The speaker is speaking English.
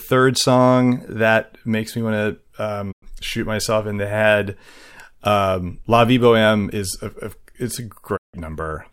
third song that makes me want to um, shoot myself in the head. Um, La Vie Boheme is a, a, it's a great number.